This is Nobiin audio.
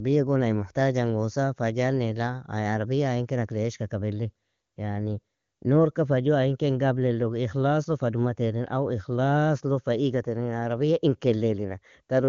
arabiya gon ai muhtajan gosa fa jani? La, ai arabiya ain ken akali iyeshka kabile, yani nourka fa ju ain ken gable log ikhlas lo fa duma teelin aw ikhlas lo fa iga tair in arabiya in kelee lina. Taronon